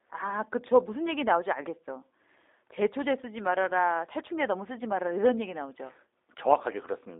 아, 그쵸. 무슨 얘기 나오지 알겠어. 제초제 쓰지 말아라, 살충제 너무 쓰지 말아라 이런 얘기 나오죠. 정확하게 그렇습니다.